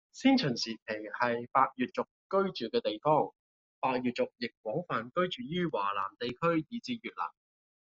先秦時期係百越族居住嘅地方，百越族亦廣泛居住於華南地區以至越南